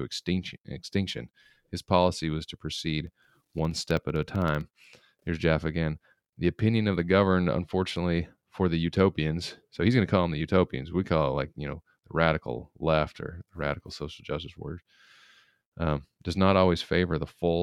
extinction. His policy was to proceed one step at a time. Here's Jaffa again. The opinion of the governed, unfortunately, for the utopians. So he's going to call them the utopians. We call it like, you know, radical left or radical social justice warriors um, does not always favor the full